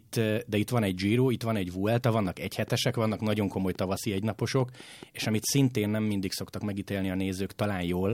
de itt van egy Giro, itt van egy Vuelta, vannak egyhetesek, vannak nagyon komoly tavaszi egynaposok, és amit szintén nem mindig szoktak megítélni a nézők, talán jól,